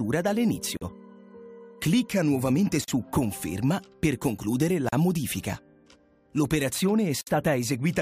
dall'inizio. Clicca nuovamente su Conferma per concludere la modifica. L'operazione è stata eseguita